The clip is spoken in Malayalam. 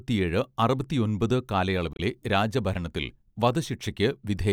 അറുപത്തിയേഴ് അറുപത്തിയൊൻപത് കാലയളവിലെ രാജഭരണത്തിൽ വധശിക്ഷയ്ക്കു